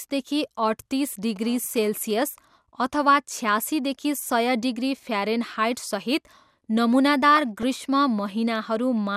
तिसदेखि अठतिस degree Celsius अथवा छयासीदेखि सय डिग्री फ्यारेनहाइटसहित नमुनादार गृष्म महिनाहरू